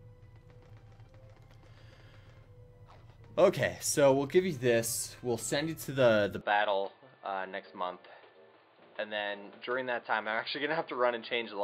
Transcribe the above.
Okay, so we'll give you this. We'll send you to the, the battle uh, next month. And then during that time, I'm actually going to have to run and change the